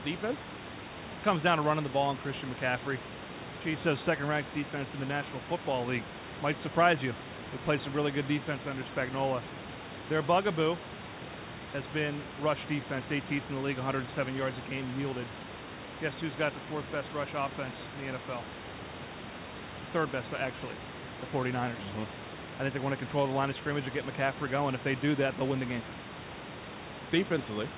defense? Comes down to running the ball on Christian McCaffrey. Chiefs have second ranked defense in the National Football League. Might surprise you. They played some really good defense under Spagnuolo. Their bugaboo has been rush defense, 18th in the league, 107 yards a game yielded. Guess who's got the fourth best rush offense in the NFL? The third best, actually, the 49ers. Mm-hmm. I think they want to control the line of scrimmage and get McCaffrey going. If they do that, they'll win the game. Defensively,